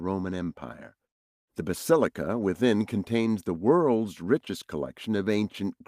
Roman Empire. The basilica within contains the world's richest collection of ancient